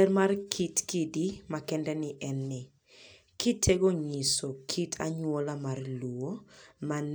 mar kit kidi makendeni en ni, kitego nyiso kit anyuola mar Luo ma